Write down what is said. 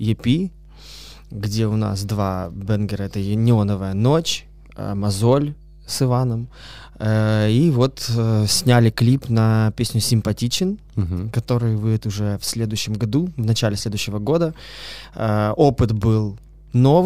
EP, где у нас два бенгера. Это «Неоновая ночь», э, «Мозоль» с Иваном. Э, и вот сняли клип на песню «Симпатичен», угу. который выйдет уже в следующем году, в начале следующего года. Опыт был новый